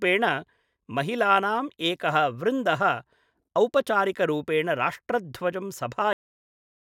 रूपेण महिलानाम् एकः वृन्दः औपचारिकरूपेण राष्ट्रध्वजं सभायाः समक्षं